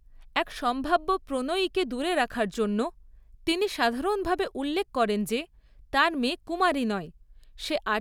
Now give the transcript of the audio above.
এক সম্ভাব্য প্রণয়ীকে দূরে রাখার জন্য তিনি সাধারণভাবে উল্লেখ করেন যে তার মেয়ে কুমারী নয়; সে